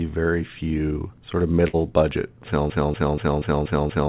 very few sort of middle budget films said,